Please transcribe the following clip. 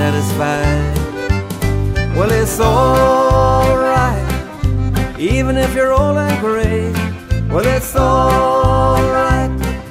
satisfied. Well, it's alright, even if you're old and gray. Well, it's alright,